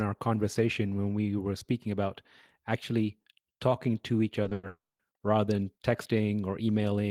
our conversation when we were speaking about actually talking to each other rather than texting or emailing,